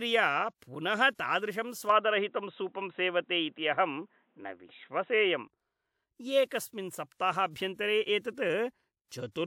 पुनः तादृशं स्वादरहितं सूपं सेवते इति अहं न विश्वसेयम्। एकस्मिन् सप्ताहाभ्यन्तरे एतत्